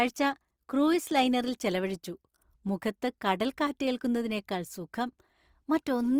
ഒരാഴ്ച ക്രൂയിസ് ലൈനറിൽ ചെലവഴിച്ചു, മുഖത്ത് കടൽ കാറ്റേല്‍ക്കുന്നതിനേക്കാൾ സുഖം മറ്റൊന്നിനും